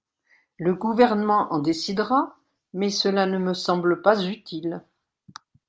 Le Gouvernement en décidera, mais cela ne me semble pas utile.